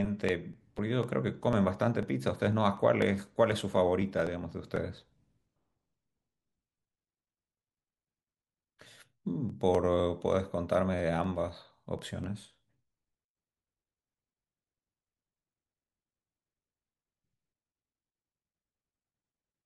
normalmente, porque yo creo que comen bastante pizza, ustedes no, ¿a cuál es, cuál es su favorita, digamos, de ustedes? Mm, Por, eh, puedes contarme de ambas opciones.